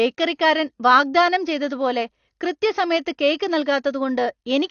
ബേക്കറിക്കാരൻ വാഗ്ദാനം ചെയ്തതുപോലെ കൃത്യസമയത്ത് കേക്ക് നൽകാത്തതുകൊണ്ട് എനിക്ക്